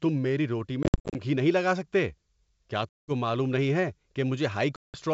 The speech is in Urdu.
تم میری روٹی میں کم گھی نہیں لگا سکتے؟ کیا کو معلوم نہیں ہے کہ مجھے ہائی کولیسٹرول